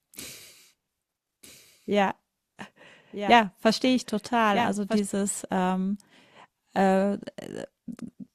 Ja. Ja, verstehe ich total. Also dieses, ähm äh,